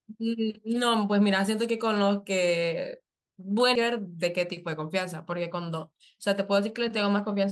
Mm, No, pues mira, siento que con los que, bueno, que ver de qué tipo de confianza, porque cuando, o sea, te puedo decir que les tengo más confianza